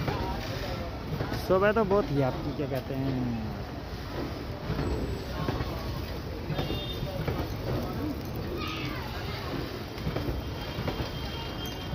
सुबह तो बहुत ही आपकी क्या कहते हैं